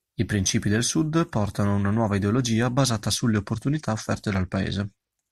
I principi del Sud portano una nuova ideologia basata sulle opportunità offerte dal paese.